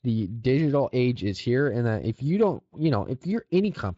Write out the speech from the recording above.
the digital age is here. And that if you don't, you know, if you're any company